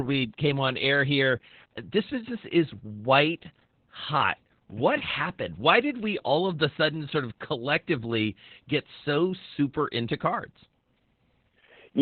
we came on air here. This business is white hot. What happened? Why did we all of the sudden sort of collectively get so super into cards?